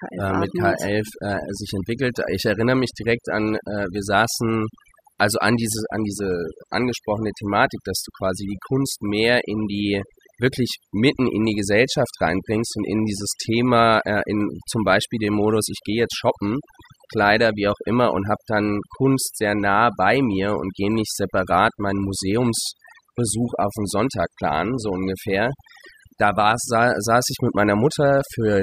K11 äh, mit K11 äh, sich entwickelt. Ich erinnere mich direkt an, äh, wir saßen also an diese, an diese angesprochene Thematik, dass du quasi die Kunst mehr in die, wirklich mitten in die Gesellschaft reinbringst und in dieses Thema, äh, in zum Beispiel den Modus, ich gehe jetzt shoppen, Kleider, wie auch immer, und habe dann Kunst sehr nah bei mir und gehe nicht separat meinen Museumsbesuch auf den Sonntag planen, so ungefähr da war, sa, saß ich mit meiner Mutter für